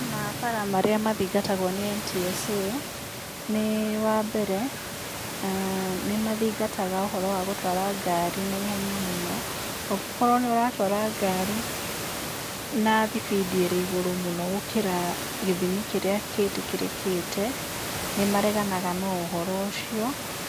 ma bara marĩa mathingatagwo nĩ NTSA nĩ wa mbere, nĩ mathingataga ũhoro wa gũtwara ngari naihenya mũno. Ũngĩkorwo nĩ ũratwara ngari na thibindi ĩrĩ igũrũ mũno gũkĩra gĩthimi kĩrĩa gĩtĩkĩrĩkĩte, nĩ mareganaga na ũhoro ũcio